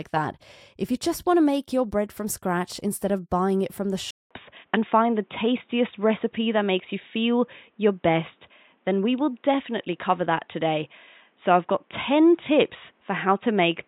that. If you just want to make your bread from scratch instead of buying it from the shops and find the tastiest recipe that makes you feel your best, then we will definitely cover that today. So I've got 10 tips for how to make